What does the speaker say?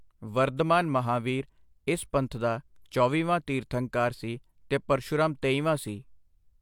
ਵਰਧਮਾਨ ਮਹਾਂਵੀਰ ਇਸ ਪੰਥ ਦਾ ਚੌਵੀਵਾਂ ਤੀਰਥੰਕਾਰ ਸੀ ਤੇ ਪਰਸ਼ੁਰਾਮ ਤੇਈਵਾਂ ਸੀ।